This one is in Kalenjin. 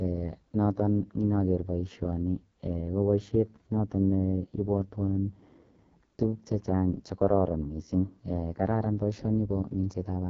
even noton ndoger boishoni eeh boishet noton neibwoteo tukuk chekokon missing ee kararan boishoni missing nebo minset tab